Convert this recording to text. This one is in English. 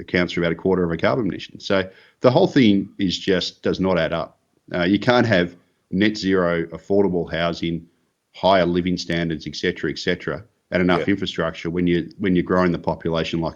accounts for about a quarter of our carbon emissions. So the whole thing is just does not add up. Uh, you can't have net zero affordable housing, higher living standards, etc., etc., and enough yeah. infrastructure when you when you're growing the population like